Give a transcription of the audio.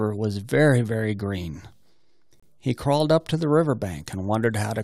was very, very green. He crawled up to the river bank and wondered how to